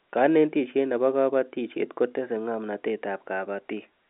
kanetishiet nebo kabatishiet kotese ngamnatet ab kabatik